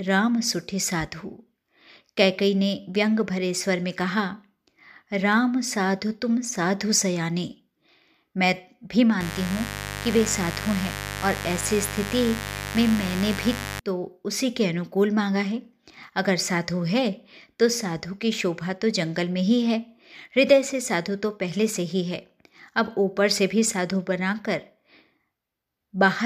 राम सुठे साधु कैकई ने व्यंग भरे स्वर में कहा राम साधु तुम साधु सयाने मैं भी मानती हूँ कि वे साधु हैं और ऐसी स्थिति में मैंने भी तो उसी के अनुकूल मांगा है अगर साधु है तो साधु की शोभा तो जंगल में ही है हृदय से साधु तो पहले से ही है अब ऊपर से भी साधु बनाकर बाहर